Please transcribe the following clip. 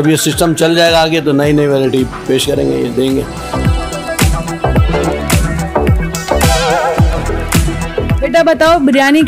जब ये सिस्टम चल जाएगा आगे तो नई नई वेराइटी पेश करेंगे ये देंगे बेटा बताओ बिरयानी